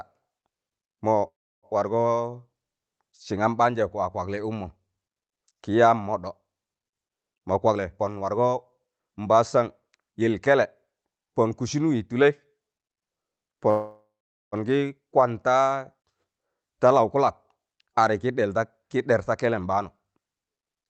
mọ wargọ sịngam ɓaanjẹ wa kwaglị ụkmọ kị yaan mọɗọ mọ kwaglẹ pọn wargọ mbasan yịl 'kẹlẹ pọn kụsụn wịị tụlẹị pọn gị kwan ta ta laụ kụlak adị kị ɗẹr da- kị ɗẹr ta kẹlẹm ɓaanụụ